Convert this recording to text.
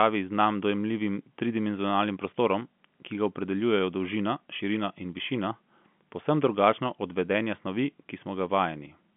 z nam dojemljivim tridimenzionalnim prostorom, ki ga opredeljujejo dolžina, širina in višina, povsem drugačno od vedenja snovi, ki smo ga vajeni.